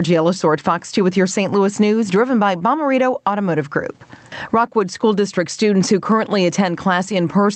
Margiela Sword, Fox 2 with your St. Louis news, driven by Bomarito Automotive Group. Rockwood School District students who currently attend class in person